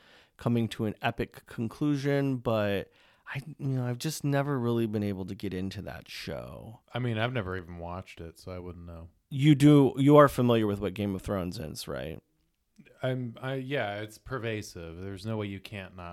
coming to an epic conclusion, but I you know, I've just never really been able to get into that show. I mean, I've never even watched it, so I wouldn't know. You do you are familiar with what Game of Thrones is, right? I'm, I yeah, it's pervasive. There's no way you can't not